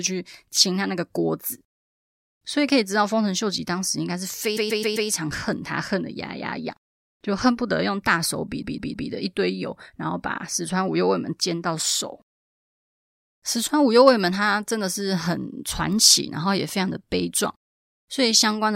去清他那个锅子。所以可以知道，丰臣秀吉当时应该是非常恨他，恨的牙牙痒，就恨不得用大手笔的一堆油，然后把石川五右卫门煎到手。石川五右卫门他真的是很传奇，然后也非常的悲壮，所以相关